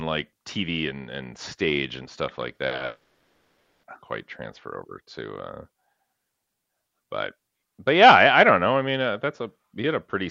like TV and, and stage and stuff like that, didn't quite transfer over to. Uh, but but yeah, I, I, don't know. I mean, uh, that's a he had a pretty